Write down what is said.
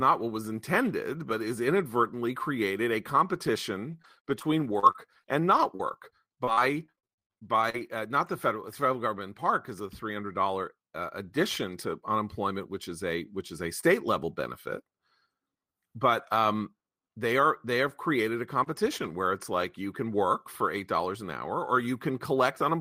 not what was intended, but is inadvertently created a competition between work and not work by by uh, not the federal the federal government in part because of the three hundred dollar uh, addition to unemployment, which is a which is a state level benefit, but um, they are they have created a competition where it's like you can work for eight dollars an hour or you can collect